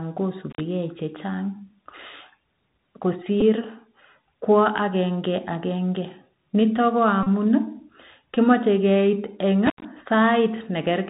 kosupike che chang kosir kwo agenge agenge. Nito ko amun kimoche keit eng sait ne kerge